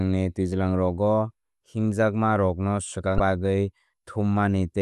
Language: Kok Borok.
twijlangrogo himjakmarokno swkakna bagwi thummani